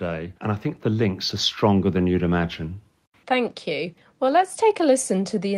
today. And I think the links are stronger than you'd imagine. Thank you. Well, let's take a listen to the interview